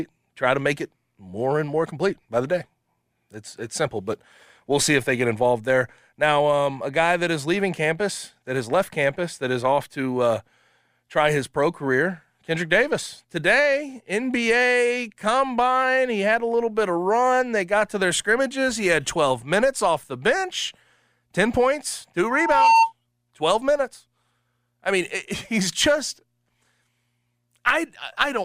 Try to make it more and more complete by the day. It's it's simple, but we'll see if they get involved there. Now, um, a guy that is leaving campus, that has left campus, that is off to uh, try his pro career, Kendric Davis. Today, NBA combine, he had a little bit of run. They got to their scrimmages. He had 12 minutes off the bench, 10 points, two rebounds, 12 minutes. I mean, it, he's just I I don't